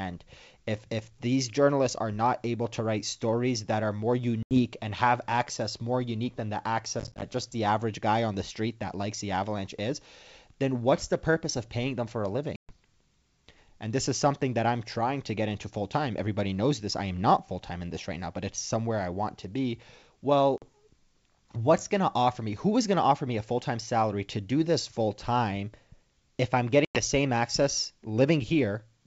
end. If, if these journalists are not able to write stories that are more unique and have access more unique than the access that just the average guy on the street that likes the Avalanche is, then what's the purpose of paying them for a living? And this is something that I'm trying to get into full time. Everybody knows this. I am not full time in this right now, but it's somewhere I want to be. Well, what's going to offer me? Who is going to offer me a full time salary to do this full time if I'm getting same access living here